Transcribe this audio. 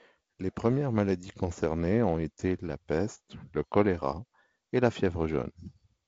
Les premières maladies concernées ont été la peste, le choléra et la fièvre jaune.